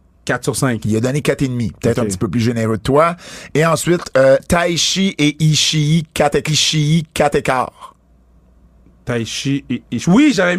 4 sur 5. Il a donné 4,5. Peut-être un petit peu plus généreux de toi. Et ensuite, euh, Taishi et Ishii, 4 écarts. Taishi et Ishii. Oui, j'avais